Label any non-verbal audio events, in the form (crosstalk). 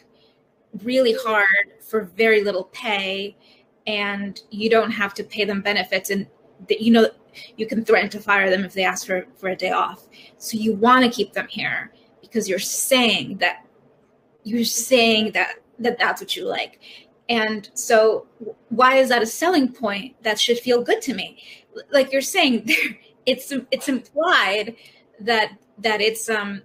really hard for very little pay and you don't have to pay them benefits and that you know you can threaten to fire them if they ask for, for a day off so you want to keep them here because you're saying that you're saying that that that's what you like and so, why is that a selling point that should feel good to me? Like you're saying, (laughs) it's it's implied that that it's um